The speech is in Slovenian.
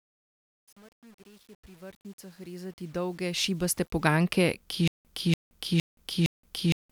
Smrtni greh je pri vrtnicah rezati dolge, šibaste poganjke, ki